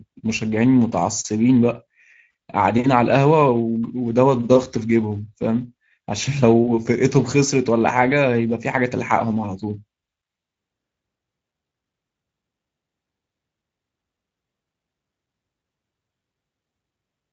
المشجعين المتعصبين بقى قاعدين على القهوة و- ودوت ضغط في جيبهم فاهم عشان لو فرقتهم خسرت ولا حاجة يبقى في حاجة تلحقهم على طول